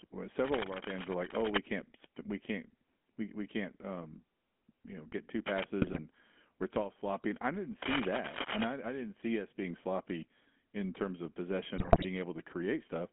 Several of our fans were like, "Oh, we can't. We can't. We we can't. Um, you know, get two passes and it's all sloppy. And I didn't see that. I mean, I, I didn't see us being sloppy in terms of possession or being able to create stuff.